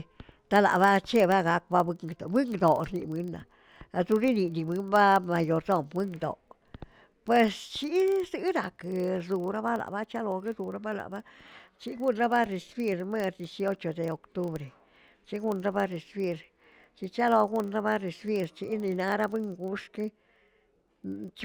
talaꞌbache bagakb winkwdoꞌ riwina atoririnbaꞌa ma- mayordom winkwdoꞌ pues chis chirakeꞌe zoraꞌ bala bache lokə xola balab, chigura ba rresibir mer 18 de octubre, según ba resibir chichalo gon ba recibir chiꞌninaraꞌn buingoxkeꞌe